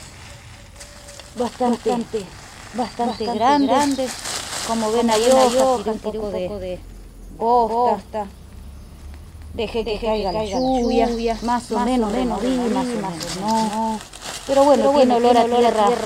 bastante, bastante grandes. Como ven hay hojas, tiré un poco de bosta. Dejé que caiga la lluvia. Más o menos removí, más o menos no. Pero bueno, tiene olor a tierra